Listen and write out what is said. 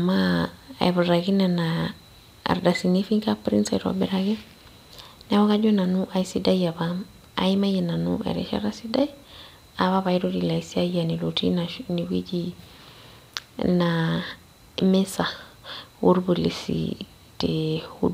aiputaki nena ardasini e fingerprints aitobiraki neeku kajo nanu aisidai apa aimayie nanu erishata sidai apa pairorie ilo aisiayiani lotii inewueji ina misa orpolisi te